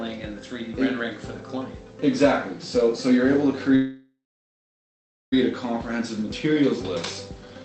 and the 3D it, rendering for the client. Exactly. So, so you're able to create a comprehensive materials list